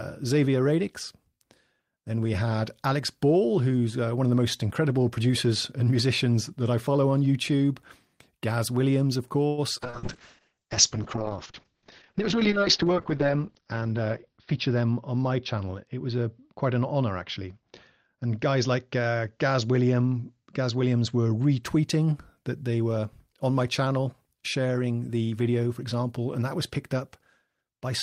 Xavier Radix. Then we had Alex Ball, who's uh, one of the most incredible producers and musicians that I follow on YouTube. Gaz Williams, of course, and Espen Kraft. And it was really nice to work with them and uh, feature them on my channel. It was a quite an honor, actually. And guys like uh, Gaz, William, Gaz Williams were retweeting that they were on my channel, sharing the video, for example, and that was picked up by